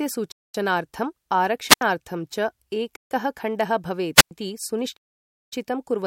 सूचनार्थम्, आरक्षणार्थं च एकः खण़्डः भवेत् इति सुनिश्चितं